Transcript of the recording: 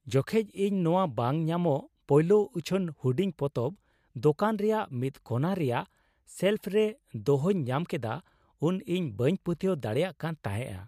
ᱡᱚᱠᱷᱮᱡ ᱤᱧ ᱱᱚᱣᱟ ᱵᱟᱝ ᱧᱟᱢᱚᱜ ᱯᱳᱭᱞᱳ ᱩᱪᱷᱟᱹᱱ ᱦᱩᱰᱤᱧ ᱯᱚᱛᱚᱵ ᱫᱳᱠᱟᱱ ᱨᱮᱭᱟᱜ ᱢᱤᱫ ᱠᱚᱱᱟ ᱨᱮᱭᱟᱜ ᱥᱮᱞᱯᱷ ᱨᱮ ᱫᱚᱦᱚᱧ ᱧᱟᱢ ᱠᱮᱫᱟ ᱩᱱ ᱤᱧ ᱵᱟᱹᱧ ᱯᱟᱹᱛᱭᱟᱹᱣ ᱫᱟᱲᱮᱭᱟᱜ ᱠᱟᱱ ᱛᱟᱦᱮᱸᱜ ᱾